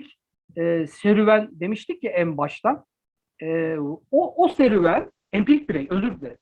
e, serüven demiştik ya en başta. E, o, o serüven empirik birey özür dilerim.